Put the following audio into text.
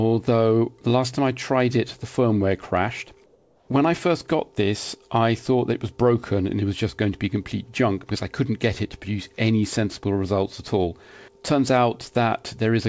although the last time I tried it, the firmware crashed. When I first got this, I thought it was broken and it was just going to be complete junk because I couldn't get it to produce any sensible results at all turns out that there is a